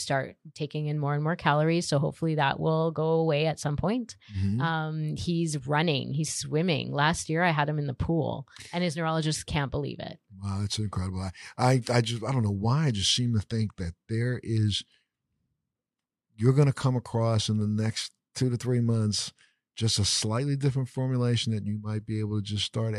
start taking in more and more calories. So hopefully that will go away at some point. Mm-hmm. Um, he's running. He's swimming. Last year I had him in the pool, and his neurologist can't believe it. Wow, that's incredible. I I, I just I don't know why I just seem to think that there there is you're going to come across in the next two to three months just a slightly different formulation that you might be able to just start